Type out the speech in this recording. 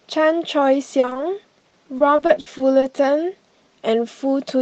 Chan Choy Siong Robert Fullerton and Foo Tui